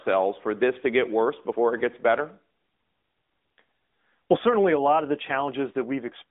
ourselves for this to get worse before it gets better? Well, certainly a lot of the challenges that we've ex-